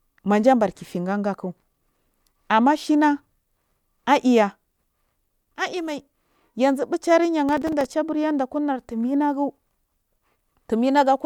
maja berkifi, kifigan gaki ama’a shina aiya, aimaiyen, yanzuɓeceri fluiyar ya’ahida kuina tuny yinagu tumyuna